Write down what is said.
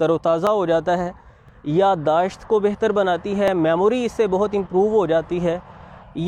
तरोताज़ा हो जाता है याददाश्त को बेहतर बनाती है मेमोरी इससे बहुत इम्प्रूव हो जाती है